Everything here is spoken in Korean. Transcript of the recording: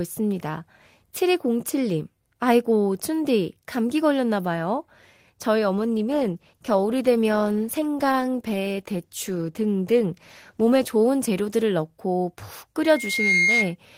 있습니다. 7207님, 아이고, 춘디, 감기 걸렸나봐요. 저희 어머님은 겨울이 되면 생강, 배, 대추 등등 몸에 좋은 재료들을 넣고 푹 끓여주시는데